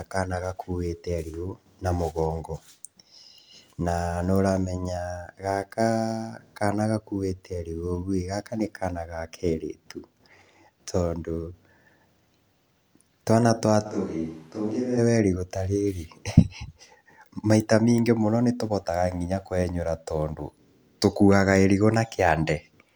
kana gakuĩte irigũ na mũgongo. Na nĩ ũramenya kana gakuĩte irigu ũguo nĩ kana ga kairĩtu tondũ twana twa kahĩĩ tũngĩbebe irigũ ta rĩrĩ maita maingĩ mũno nginya nĩ tũhotaga kwenyũra tondũ tũkuaga irigũ na kĩande